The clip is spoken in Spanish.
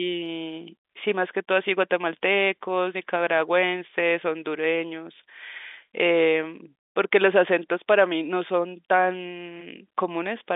Y sí, más que todo así guatemaltecos, nicaragüenses, hondureños. em, porque los acentos para mí no son tan comunes, para